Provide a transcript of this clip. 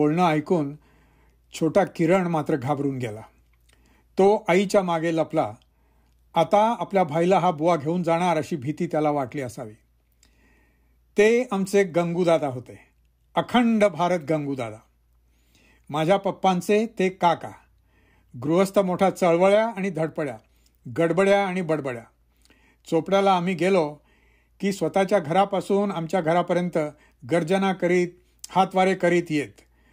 बोलणं ऐकून छोटा किरण मात्र घाबरून गेला तो आईच्या मागे लपला आता आपल्या भाईला हा बुवा घेऊन जाणार अशी भीती त्याला वाटली असावी ते आमचे गंगूदादा होते अखंड भारत गंगूदादा माझ्या पप्पांचे ते काका गृहस्थ मोठा चळवळ्या आणि धडपड्या गडबड्या आणि बडबड्या चोपड्याला आम्ही गेलो की स्वतःच्या घरापासून आमच्या घरापर्यंत गर्जना करीत हातवारे करीत येत